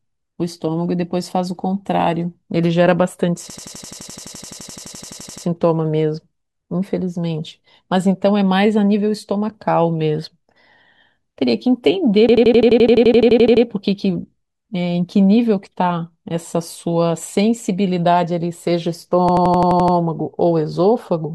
o estômago e depois faz o contrário. Ele gera bastante sintoma mesmo, infelizmente. Mas então é mais a nível estomacal mesmo. teria que entender por que que, é, em que nível que está essa sua sensibilidade ali, seja estômago ou esôfago,